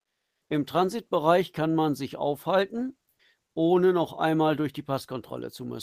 Im Transitbereich kann man sich aufhalten, ohne noch einmal durch die Passkontrolle zu